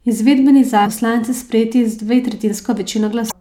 Izvedbeni zakon poslanci sprejeti z dvetretjinsko večino glasov.